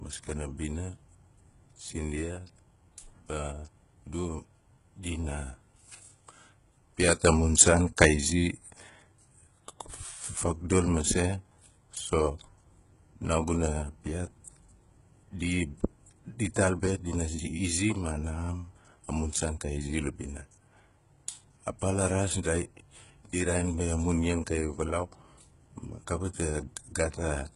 maskana bina sindia pa du dinaa piyaat a mun saan ka izi faakdul masei so naaguna piyaat, di- nditaal be dinaa zi. izi ma naxaam a mun saan ka izi la bina. A pa la raa ndaai di raain be a mun ian ka i valaau, kawit a gaat a